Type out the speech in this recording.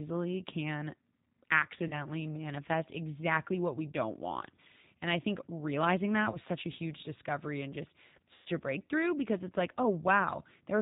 easily can accidentally manifest exactly what we don't want. And I think realizing that such a huge discovery and just such a breakthrough because it's like, oh, wow, there are